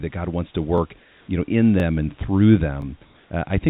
That God wants to work, you know, in them and through them. Uh, I think